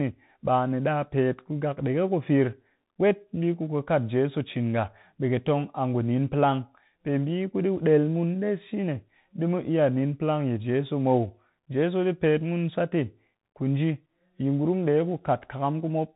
Ɓa ni ɗa pet ku ngak ɗege ku fir wet mbii ku kat jeso cin nga ɓe ka tong a ngu nin plang pe mbii ku ɗi ɗel mun ɗes shi ne ɗi mu iya nin plang yi jeso muw. Jeso ɗi pet mun sat tɨ ku nji yi ngurum ndee ku at kakam ku mop